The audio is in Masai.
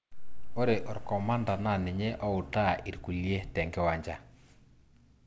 Ore orkomanda naa ninye ooutaa irkulie tenkiwancha.